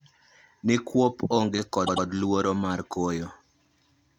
Ni kuop onge kod luoro mar koyo.